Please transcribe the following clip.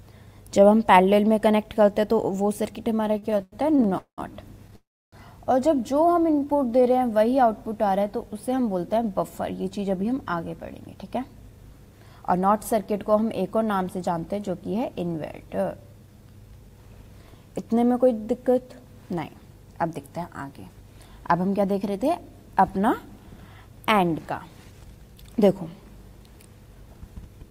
जब हम पैरेलल में कनेक्ट करते हैं तो वो सर्किट हमारा क्या होता है नॉट और जब जो हम इनपुट दे रहे हैं वही आउटपुट आ रहा है तो उसे हम बोलते हैं बफर ये चीज़ अभी हम आगे बढ़ेंगे ठीक है और नॉट सर्किट को हम एक और नाम से जानते हैं जो कि है इन्वर्टर इतने में कोई दिक्कत नहीं अब देखते हैं आगे अब हम क्या देख रहे थे अपना एंड का देखो